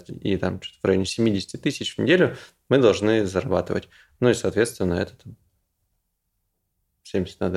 И там в районе 70 тысяч в неделю мы должны зарабатывать. Ну и, соответственно, это там, 70 надо